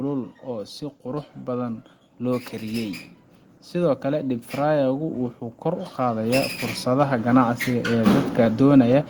kulul oo si qurux badan lo kariye, sitho kale deep fryer gu wuxuu kor u qadhaya fursadhaha ganacsiga ee dadka donaya